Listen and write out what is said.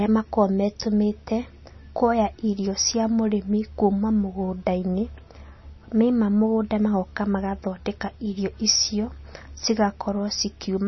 makoragwo metũmĩte, kuoya irio cia mũrĩmi kuma mũgũndainĩ, maima mũgũnda magoka magathondeka irio icio, cigakorwo cikiuma